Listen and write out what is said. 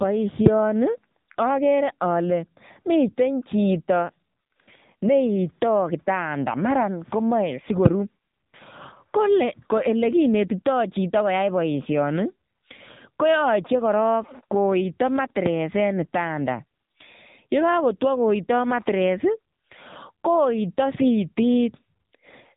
Boisioni agere ale miten chitoo neitai kitandeet mara komachei sigoruuh kole ele kinetitoi chitoo koyai boisioni koyachei korong koitaa [mattress] en kitanda ye kakotwaah koitaai [mattress] koitaa sitit